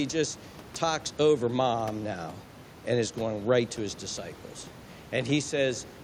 just talks over mom now and is going right to his disciples. And he says,